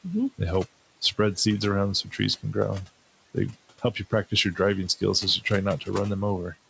Mm-hmm. They help spread seeds around so trees can grow. They help you practice your driving skills as you try not to run them over.